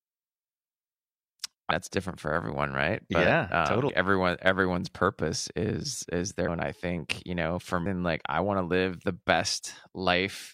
I that's different for everyone, right? But, yeah, um, totally. everyone, everyone's purpose is is their own. I think you know. For realizing like I want to live the best life